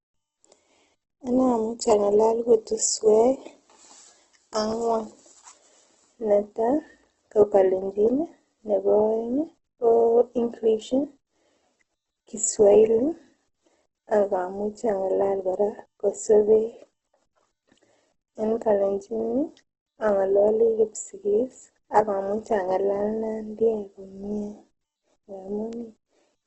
Anee amuchi ang'alal kutusuek ang'wan, netaa ko kalenjin nebo oeng ko English ih, kiswahili ak amuchi ang'alal kora kosobek. En kalenjin ang'aloli kipsigis ak amuchi ang'alal Nandiek komie amun